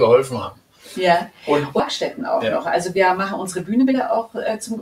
geholfen haben. Ja. Und, und, Werkstätten auch ja. noch. Also wir machen unsere Bühnenbilder auch äh, zum